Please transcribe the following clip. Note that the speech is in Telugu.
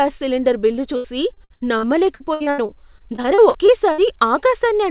గ్యాస్ సిలిండర్ బిల్లు చూసి నమ్మలేకపోయాను. ధర ఒకే సారి ఆకాశాన్ని